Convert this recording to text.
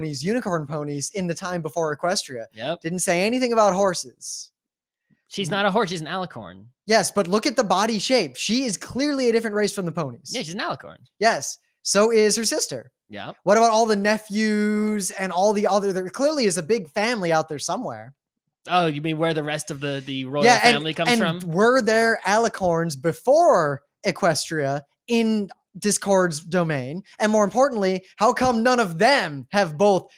ponies, unicorn ponies in the time before Equestria. Yep. Didn't say anything about horses. She's not a horse, she's an alicorn. Yes, but look at the body shape. She is clearly a different race from the ponies. Yeah, she's an alicorn. Yes. So is her sister. Yeah. What about all the nephews and all the other? There clearly is a big family out there somewhere. Oh, you mean where the rest of the the royal yeah, and, family comes and from? Were there alicorns before Equestria in Discord's domain? And more importantly, how come none of them have both